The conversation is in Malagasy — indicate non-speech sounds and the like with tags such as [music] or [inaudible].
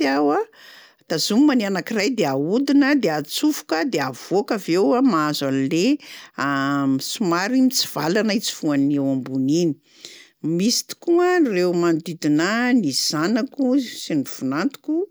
aho a, tazomina ny anankiray de ahodina de atsofoka de avoaka avy eo, mahazo an'le [hesitation] somary mitsivalana itsofohan'ny ao ambony iny, misy tokoa reo manodidina ahy ny zanako sy ny vinantoko